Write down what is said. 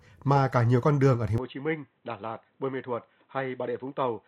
mà cả nhiều con đường ở thành phố Hồ Chí Minh, Đà Lạt, Buôn Mê Thuột hay Bà Rịa Vũng Tàu